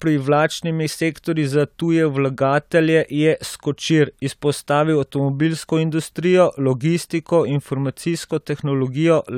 privlačnimi sektorji za tuje vlagatelje je Skočir izpostavil avtomobilsko industrijo, logistiko, informacijsko tehnologijo,